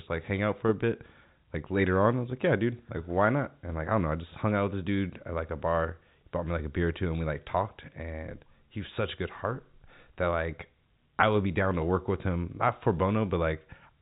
just like hang out for a bit? Like later on, I was like, yeah, dude, like why not? And like, I don't know, I just hung out with this dude at like a bar. He bought me like a beer or two and we like talked. And he was such a good heart that like I would be down to work with him, not for Bono, but like